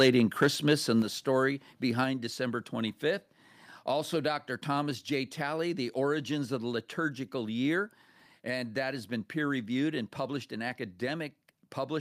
Christmas and the story behind December 25th. Also, Dr. Thomas J. Talley, The Origins of the Liturgical Year, and that has been peer reviewed and published in academic publisher